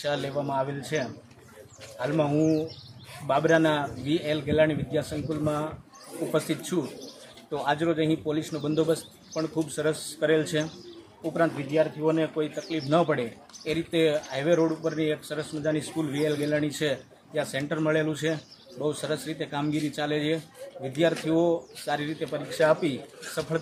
લેવામાં આવેલ છે હાલમાં હું બાબરાના વી એલ ગેલાણી વિદ્યા સંકુલમાં ઉપસ્થિત છું તો આજરોજ અહીં પોલીસનો બંદોબસ્ત પણ ખૂબ સરસ કરેલ છે ઉપરાંત વિદ્યાર્થીઓને કોઈ તકલીફ ન પડે એ રીતે હાઈવે રોડ ઉપરની એક સરસ મજાની સ્કૂલ વી એલ ગેલાણી છે ત્યાં સેન્ટર મળેલું છે બહુ સરસ રીતે કામગીરી ચાલે છે વિદ્યાર્થીઓ સારી રીતે પરીક્ષા આપી સફળતા